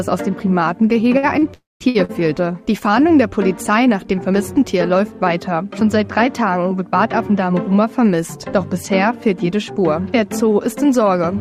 dass aus dem Primatengehege ein Tier fehlte. Die Fahndung der Polizei nach dem vermissten Tier läuft weiter. Schon seit drei Tagen wird Bartaffendame Ruma vermisst. Doch bisher fehlt jede Spur. Der Zoo ist in Sorge